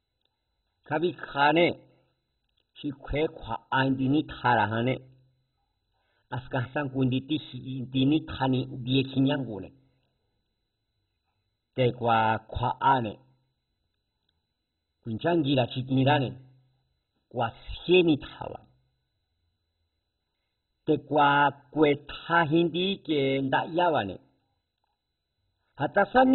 kábíkjanée̱, xi kju̱e̱é kju̱a̱a indi nítjara̱janné askan sá ngu indi nitja nindi kjiña ngune̱, te̱ku̱a̱ kju̱a̱ane̱, ku̱i̱nchángira̱ chikinráne̱, ku̱a̱tsjíé nitjaba̱. Te̱ku̱a̱ ku̱e̱tja kjindi íkie ndáyába̱ne̱, a̱ta sá